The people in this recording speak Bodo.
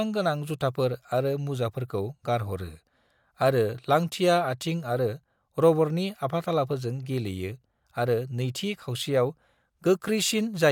गोनां जुथाफोर आरो मुजाफोरखौ गारह'रो आरो लांथिया आथिं आरो रबरनि आफाथालाफोरजों गेलेयो आरो नैथि खावसेयाव गोख्रैसिन